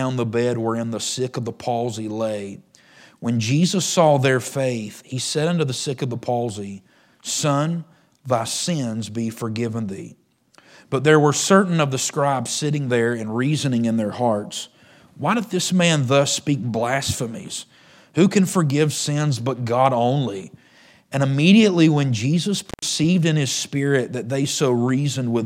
down the bed wherein the sick of the palsy lay. When Jesus saw their faith, he said unto the sick of the palsy, Son, thy sins be forgiven thee. But there were certain of the scribes sitting there and reasoning in their hearts. Why doth this man thus speak blasphemies? Who can forgive sins but God only? And immediately, when Jesus perceived in his spirit that they so reasoned